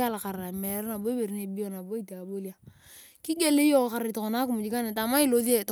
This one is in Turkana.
alakara meere nabo abolia kigieli akimuy karat tokona tama ilosi